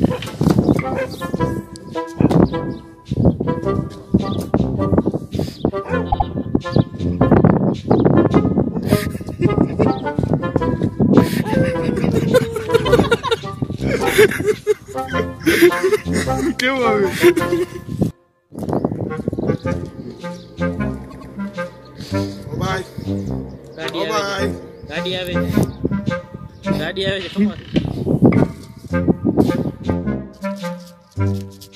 Thank you. kêu rồi bye bye bye bye đã đi về đã đi về không rồi